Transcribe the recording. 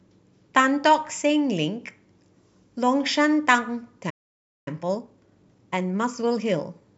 Tan Tock Seng Link Long Shan Tang Temple and Muswell Hill